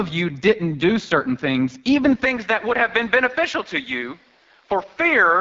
of you didn't do certain things, even things that would have been beneficial to you, for fear